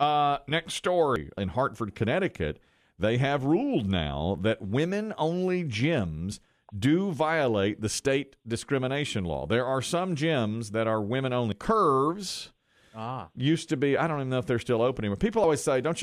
Uh, next story in Hartford, Connecticut, they have ruled now that women only gyms do violate the state discrimination law. There are some gyms that are women only curves. Ah. Used to be, I don't even know if they're still opening. But people always say, "Don't